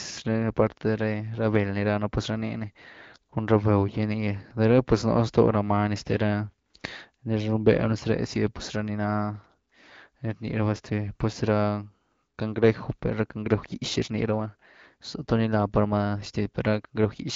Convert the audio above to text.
niz, ra aparte ra–ra beld ni ráanu pues rá nii ni cun rá béhw gy ni, de rë’ pues nú stoo ra many este rá nii riwnvee nez reezy ah pues ra ni ná nii rni rabá este pues ra cangrejw per ra cangrejw gý’xy rnii raba, zóh tuny lah pa rama dixtil per ra cangrejw gý’xy